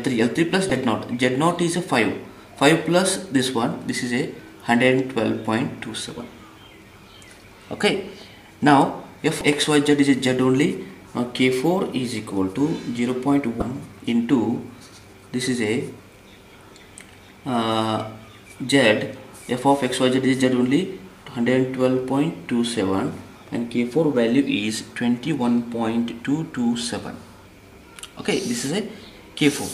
l3 l3 plus z naught z naught is a 5 5 plus this one this is a 112.27 okay now f xyz is a z only now k4 is equal to 0 0.1 into this is a uh, z f of xyz is z only 112.27 and K4 value is 21.227 okay this is a K4